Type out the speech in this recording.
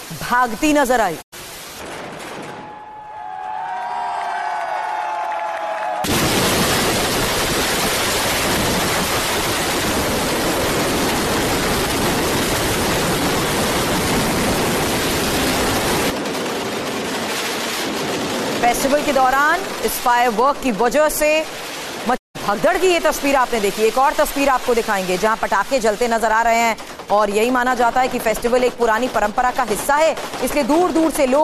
भागती नजर आई फेस्टिवल के दौरान इस फायर वर्क की वजह से मची भगदड़ की ये तस्वीर आपने देखी एक और तस्वीर आपको दिखाएंगे जहां पटाखे जलते नजर आ रहे हैं और यही माना जाता है कि फेस्टिवल एक पुरानी परंपरा का हिस्सा है इसलिए दूर दूर से